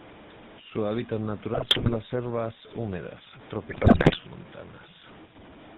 Su hábitat natural son las selvas húmedas tropicales montanas.